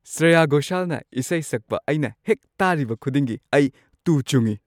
ꯁ꯭ꯔꯦꯌꯥ ꯘꯣꯁꯥꯜꯅ ꯏꯁꯩ ꯁꯛꯄ ꯑꯩꯅ ꯍꯦꯛ ꯇꯥꯔꯤꯕ ꯈꯨꯗꯤꯡꯒꯤ, ꯑꯩ ꯇꯨ ꯆꯨꯡꯏ꯫